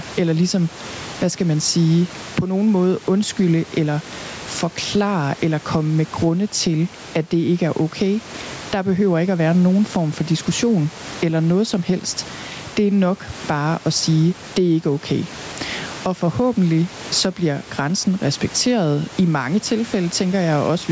eller ligesom, hvad skal man sige, på nogen måde undskylde, eller forklare, eller komme med grunde til, at det ikke er okay. Der behøver ikke at være nogen form for diskussion, eller noget som helst. Det er nok bare at sige, det er ikke okay. Og forhåbentlig så bliver grænsen respekteret. I mange tilfælde tænker jeg også,